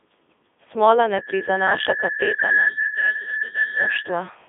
Smola ne prizanaša kapetanom stožiškega moštva.